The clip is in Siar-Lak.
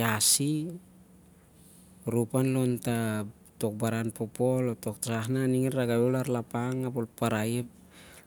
iasi ap ol rup alon tok baran popol ap, tok sah nah aning el ragai u- ol ar lapong, parani